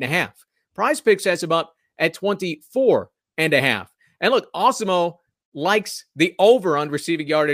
a half. Prize Picks has him up at 24 and a half. And look, Awesemo likes the over on receiving yardage